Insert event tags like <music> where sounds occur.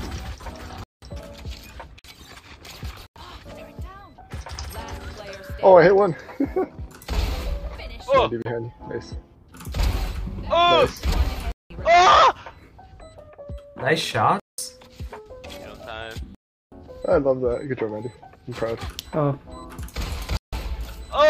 Oh, I hit one. <laughs> Oh! oh. Nice. Oh! Nice, nice shots. I love that. Good job, Andy. I'm proud. Oh.